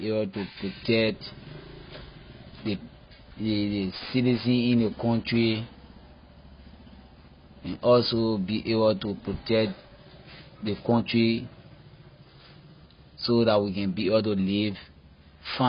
able to protect ley ley ley citizen in ley country and also be able to protect ley country so that we can be able to live